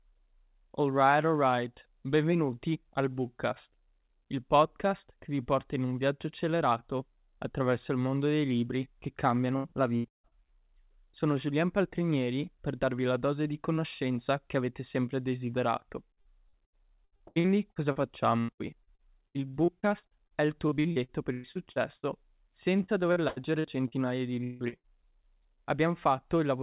Alright, alright, benvenuti al Bookcast, il podcast che vi porta in un viaggio accelerato attraverso il mondo dei libri che cambiano la vita. Sono Julien Paltrinieri per darvi la dose di conoscenza che avete sempre desiderato. Quindi cosa facciamo qui? Il Bookcast è il tuo biglietto per il successo senza dover leggere centinaia di libri. Abbiamo fatto il lavoro